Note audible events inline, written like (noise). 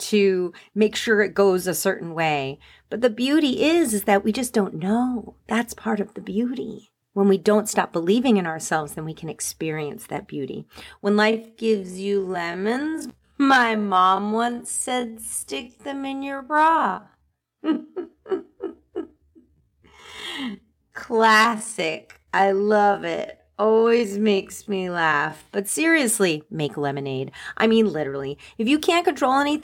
to make sure it goes a certain way. But the beauty is, is that we just don't know. That's part of the beauty. When we don't stop believing in ourselves, then we can experience that beauty. When life gives you lemons, my mom once said, stick them in your bra. (laughs) Classic. I love it. Always makes me laugh. But seriously, make lemonade. I mean, literally. If you can't control